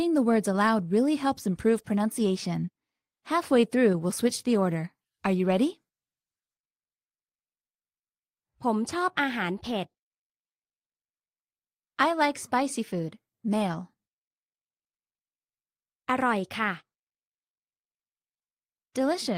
the words aloud really helps improve pronunciation. Halfway through, we'll switch the order. Are you ready? I like spicy food. Male. อร่อยค่ะ Delicious.